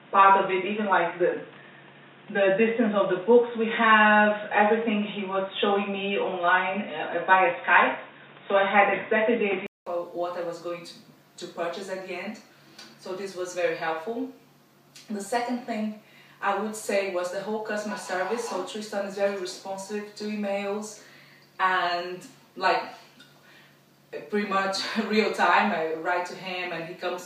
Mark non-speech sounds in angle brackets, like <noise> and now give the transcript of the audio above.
part of it, even like the the distance of the books we have, everything he was showing me online uh, uh via Skype. So I had exactly the idea of uh, what I was going to, to purchase at the end. So this was very helpful. The second thing I would say was the whole customer service. So Tristan is very responsive to emails and like pretty much <laughs> real time. I write to him and he comes